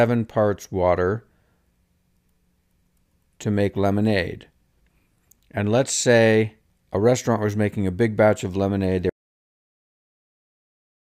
seven parts water to make lemonade. And let's say a restaurant was making a big batch of lemonade, they